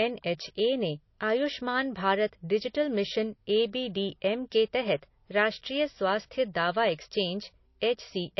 N H A ने Ayushman Bharat digital mission A B D M के तहत राष्ट्रीय स्वास्थ्य दावा एक्सचेंज एच सी